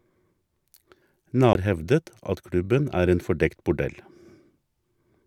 har hevdet at klubben er en fordekt bordell.